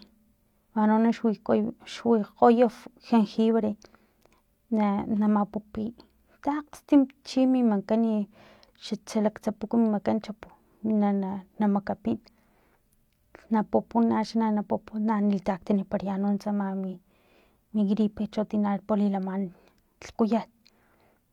man no ma suikgoy suikgoy jenjibre na namapupiy akgstin chi mi makan xalak tsapuk mi makan xa na na makapin na pupu axni na pupu na taktaniparayan tsama mi mi gripe cho tina lilaman lhkuyat